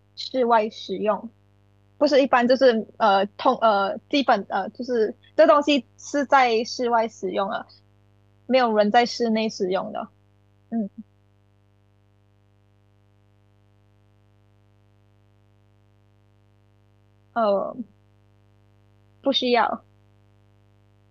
室外使用，不是一般就是呃通呃基本呃就是这东西是在室外使用的，没有人在室内使用的。嗯，呃，不需要。